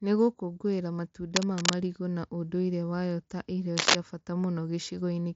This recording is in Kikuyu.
Nĩ gũkũngũĩra matunda ma marigũ na ũndũire wayo ta irio cia bata mũno gĩcigo-inĩ